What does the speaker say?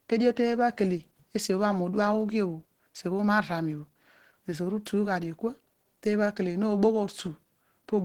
ezoor utu gha dio kua po